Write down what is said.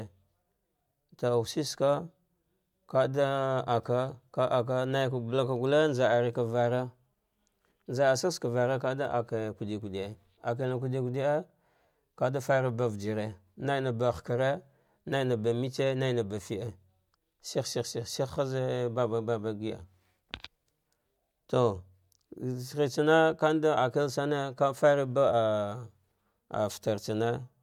too wushi tsa ka kada da aka ballaka gulle nja ah are ka vara, njaar sa gtsavara kada ak kude kude akdin kude kude kada fare ba vakire naina bah ava e nairna ba metse naina ba fide shih shih shihe haize babar babar gida to nshighe tsane kanda akelsame kafari baah fatures tane